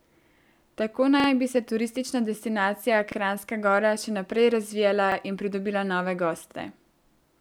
Tako naj bi se turistična destinacija Kranjska Gora še naprej razvijala in pridobila nove goste.